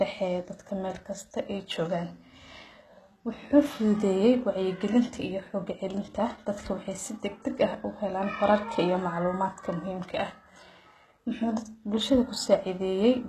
kadaxay dadka meel walba ayjogan. Wuxu fudhudhey wacya galinta iyo xoog cilinta dadka waxay si dagdag ah uhelan wararka iyo maclumaadka muhimka aah muxu bulshada kusacidhayey